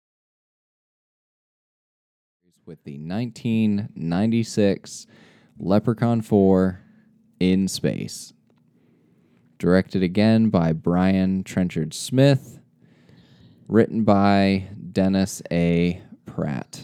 up our four week Leprechaun series with the 1996 Leprechaun 4 in Space. Directed again by Brian Trenchard Smith, written by Dennis A. Pratt,